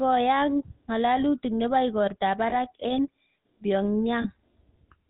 koyaak ng'alalutik nebo igortab barak eng Pyong'yang